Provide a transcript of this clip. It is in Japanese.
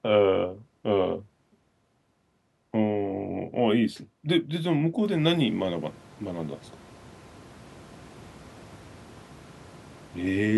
うん、うん。あーあ、いいですね。で、で、じゃあ向こうで何学ば、学んだんですか